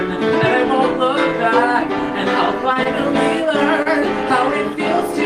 And I won't look back, and I'll finally learn how it feels